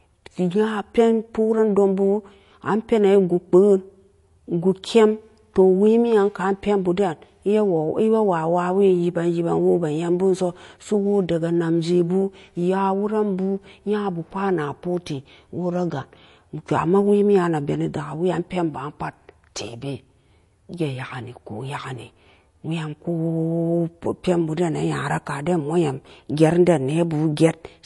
e nya pen poren don boo an penan e gut gut keam to wee min yan kaa pen boo den e yen waa wawen ye ben ye ben woo be yen bon so, so woo daa ga namje bo yaworen bo nya bo pat be na poo te wora ga'a toh amma wee mian a beni daka wean penba pat teebe ga'n nya ke ne koo ya kee nee wee yen koo pen boo den ne nyara ka den moyem gee rom den ne boo jet